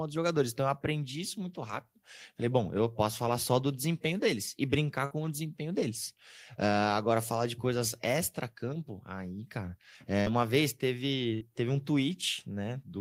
os jogadores. Então, eu aprendi isso muito rápido. Falei, bom, eu posso falar só do desempenho deles e brincar com o desempenho deles. Uh, ah, agora, falar de coisas extra-campo, aí, cara. É, uma vez teve, teve um tweet, né,